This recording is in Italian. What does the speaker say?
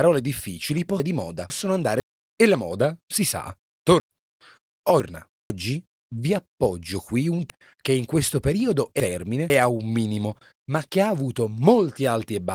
parole difficili possono andare di moda e la moda, si sa, torna. Oggi vi appoggio qui un termine che in questo periodo è a un minimo, ma che ha avuto molti alti e